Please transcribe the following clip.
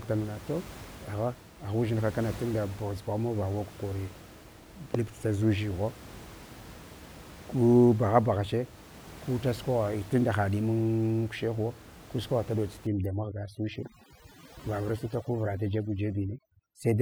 tanuna to agha udʒinha kana tunda bughas bughamau va wog kori labch da zu dʒighwa ku ghabaghache, ku daskwagha nanda ha imman kushehwo. Kusukwagha ta ɗots tin damahga suche, vavura sula ku vura da jebu jebine sai